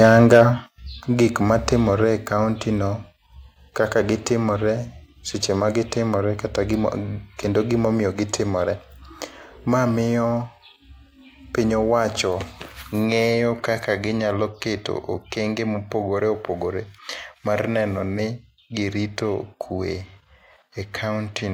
ayanga gik matimore e kaontino, kaka gitimore, seche magitimore kata kendo gimomiyo gitimore. Ma miyo piny owacho ng'eyo kaka ginyalo keto okenge mopogore opogore mar neno ni girito kuwe e kaontino.